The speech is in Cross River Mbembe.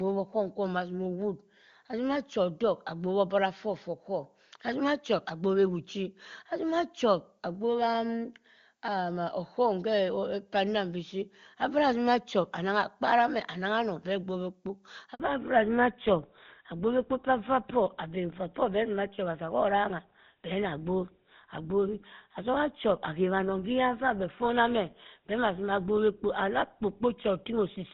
abowo ohum kwo mazima owoht azima chow ddohk abowo obara foh for ohum azima chow abowe ewuchi azimah clow abowa ohum meh kpananam bi shi avra zima chowp anang ha. akpara meh onangha nong ha. akpara meh onangha nong beh boweh kpo avah bira zoha chowp bowa kpo kah vah por aben vah por beh zima chow aza horangha beh nah bow abowi azimachow ahewanong hiyen meh obab beh fonah meh beh mah zimah aboweh kpo akpo kpo chow ting osi